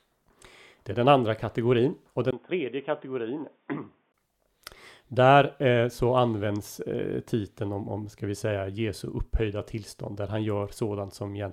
Det är den andra kategorin. Och den tredje kategorin Där eh, så används eh, titeln om, om, ska vi säga, Jesu upphöjda tillstånd där han gör sådant som egentligen